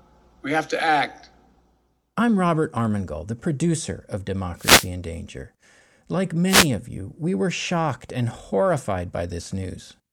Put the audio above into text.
We have to act. I'm Robert Armengol, the producer of Democracy in Danger. Like many of you, we were shocked and horrified by this news.